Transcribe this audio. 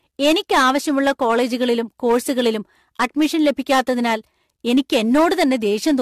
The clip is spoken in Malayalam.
എനിക്ക് ആവശ്യമുള്ള കോളേജുകളിലും കോഴ്സുകളിലും അഡ്മിഷൻ ലഭിക്കാത്തതിനാൽ എനിക്ക് എന്നോട് തന്നെ ദേഷ്യം